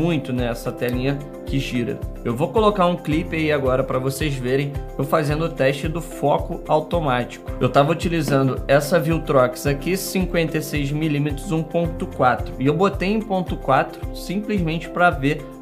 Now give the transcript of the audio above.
muito nessa né, telinha que gira. Eu vou colocar um clipe aí agora para vocês verem eu fazendo o teste do foco automático. Eu estava utilizando essa Viltrox aqui 56mm 1.4 e eu botei em 1.4 simplesmente para ver